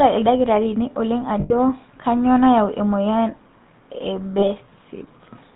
ildakitarini oleng ajo kanyio nayau emoyian e Behcet's.